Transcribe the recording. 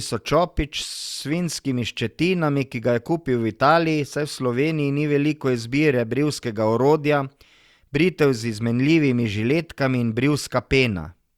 so čopič s svinjskimi ščetinami, ki ga je kupil v Italiji, saj v Sloveniji ni veliko izbire brivskega orodja, britev z izmenljivimi žiletkami in brivska pena.